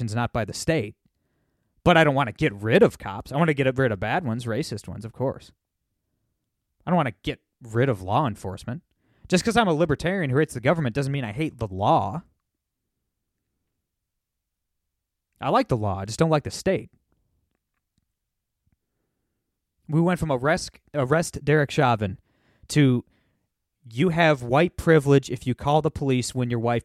not by the state. But I don't want to get rid of cops. I want to get rid of bad ones, racist ones, of course. I don't want to get rid of law enforcement. Just because I'm a libertarian who hates the government doesn't mean I hate the law. I like the law, I just don't like the state. We went from arrest, arrest Derek Chauvin to you have white privilege if you call the police when your wife